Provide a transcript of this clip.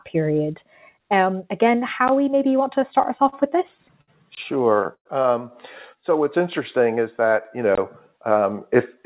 period. Um, again, Howie, maybe you want to start us off with this? Sure. Um, so what's interesting is that you know um, if